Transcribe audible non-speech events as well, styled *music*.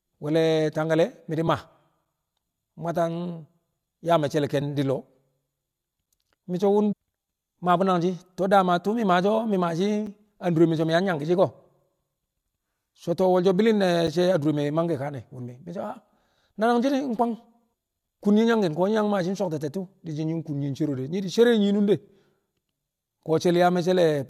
We̱l le̱ Tangkale̱ e̱ mi̱ di̱ maa mwatan yaa me̱cce̱l le̱ ke̱n di lo̱o̱ mi̱ so̱ wo̱m maa bu̱ nangshi̱ to̱o̱ da ma tụu̱ mi̱ maashi̱ e̱ mi̱ maashi̱ adure mi̱ so̱ mị yaa nyangki̱ shi̱ ko̱ so̱ to̱o̱ wo̱lso bi̱li̱ng ne̱ she̱ a dure me̱ mangke̱ kaa ne̱ wo̱m mi̱ mi̱ so̱ *hesitation* na nangshi̱ di̱ kwang kun nyi̱ yang ki̱n ko̱ nyi̱ yang maashi̱ so̱kte̱ te̱ttu̱ di̱ shi̱ nyi̱ kun nyi̱ mi̱ro̱ de̱ nyi̱ di̱ cere nyi̱ cere yi nunde ko̱ she̱l yaa me̱cce̱ le̱